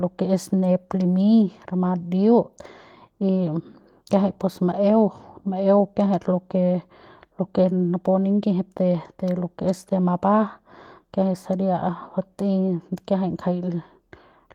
lo que es ne'ep limy rama ndiut y pus kiajay pus ma'eu ma'eu kiajay lo que napu niyijip de lo que es de mapba kiajay saria bat'ey kiajay ngajay